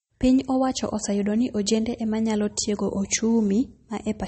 Piny owacho oseyudo ni ojende emanyalo tiego ochumi ma e